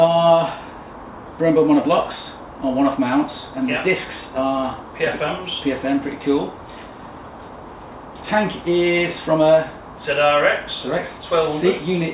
are Brembo monoblocks on one-off mounts, and the discs are PFMs. PFM, pretty cool. Tank is from a ZRX. ZRX. 12. Seat unit